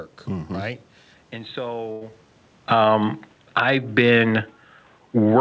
mm-hmm. right and so um, i've been working